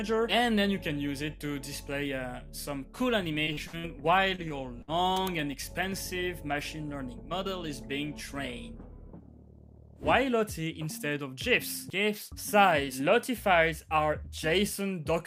manager, and then you can use it to display uh, some cool animation while your long and expensive machine learning model is being trained. Why Lottie instead of GIFs? GIFs, size, Lottie files are JSON